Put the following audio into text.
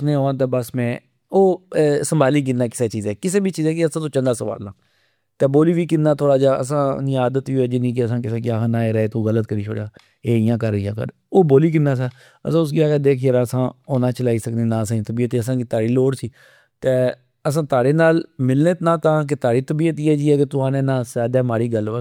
اچھنے وین تہ میں او سمبالی کنا کسہ چیز کسہ وی چیزہ کی اسا تو چنگا سمبالنا ۔تہ بولی وی کنا تھوڑا ۔اسا نی عادت وی نی کہ اسا کسہ کی آکھا کہ تو اے غلت کری شوڑیا ۔اے ایا کر اے ایا کر اسا اسی آکھیا دیکھ یرا اسا او نا چلائی سکنے نا اسی نی طبیعت ،اسا کی تاڑی لوڑ سی تہ اسا تاڑے نال ملنے ت نا تا کہ تاڑی طبیعت اییہ جہ کہ تو آکھنا نا ذئدا ماڑی گل